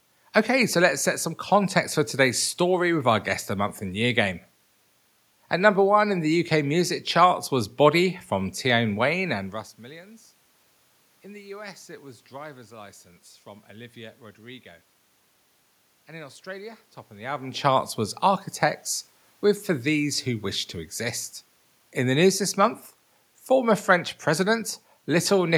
Okay, so let's set some context for today's story with our guest of month and year game. At number one in the UK music charts was Body from Tion Wayne and Russ Millions. In the US, it was Driver's License from Olivia Rodrigo. And in Australia, top on the album charts was Architects with For These Who Wish to Exist. In the news this month, former French president Little